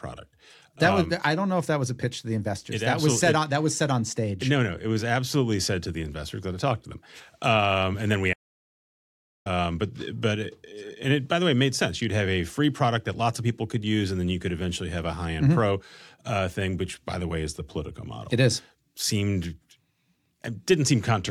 product. That um, was I don't know if that was a pitch to the investors. That was said it, on that was said on stage. No, no, it was absolutely said to the investors. Got to talk to them, um, and then we Um, but but it, and it by the way made sense. You'd have a free product that lots of people could use, and then you could eventually have a high end mm-hmm. pro uh, thing, which by the way is the Politico model. It is seemed it didn't seem